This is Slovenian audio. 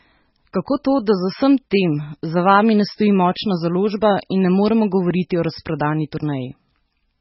Kako to, da za vsem tem, za vami ne stoji močna založba in ne moremo govoriti o razprodani turneji?